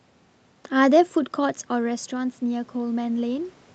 Are There Food Courts Or restaurants near Coleman Lane